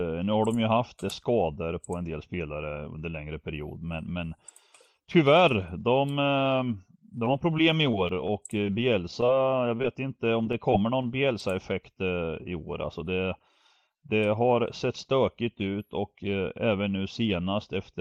nu har de ju haft eh, skador på en del spelare under längre period men, men tyvärr, de, eh, de har problem i år och eh, Bielsa, jag vet inte om det kommer någon Bielsa-effekt eh, i år alltså. Det, det har sett stökigt ut och även nu senast efter